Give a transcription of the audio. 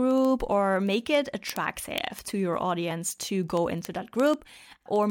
group or make it attractive to your audience to go into that group or